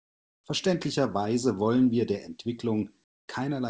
Verständlicherweise wollen wir der Entwicklung keinerlei